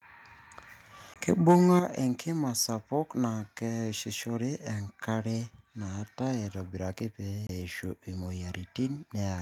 keibung' enkima sapuk naa keyasishore enkare naatae aitobiraki pee eishu imoyiaritin neer